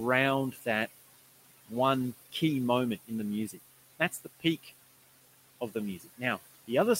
around that one key moment in the music. That's the peak of the music. Now, the other